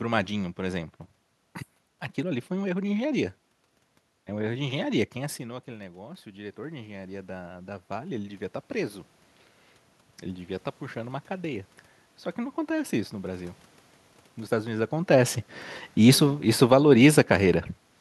Brumadinho, por exemplo. Aquilo ali foi um erro de engenharia. É um erro de engenharia. Quem assinou aquele negócio, o diretor de engenharia da, da Vale, ele devia estar preso. Ele devia estar puxando uma cadeia. Só que não acontece isso no Brasil. Nos Estados Unidos acontece. E isso, isso valoriza a carreira.